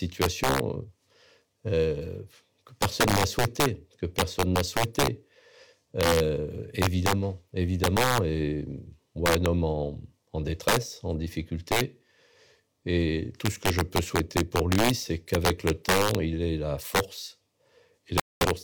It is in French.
situation que personne n'a souhaitée, que personne n'a souhaité, euh, évidemment, évidemment, et moi, un homme en, détresse, en difficulté, et tout ce que je peux souhaiter pour lui, c'est qu'avec le temps, il ait la force et les ressources